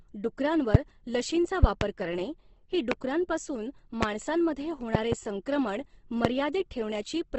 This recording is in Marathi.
डुकरांवर लशींचा वापर करणे, ही डुकरांपासून माणसांमध्ये होणारे संक्रमण मर्यादित ठेवण्याची